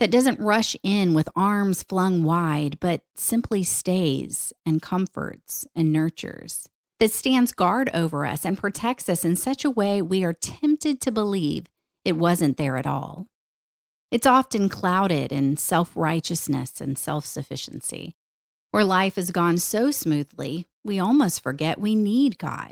that doesn't rush in with arms flung wide, but simply stays and comforts and nurtures, that stands guard over us and protects us in such a way we are tempted to believe it wasn't there at all. It's often clouded in self righteousness and self sufficiency where life has gone so smoothly, we almost forget we need God.